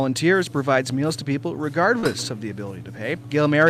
volunteers, provides meals to people regardless of the ability to pay. Gail Marriott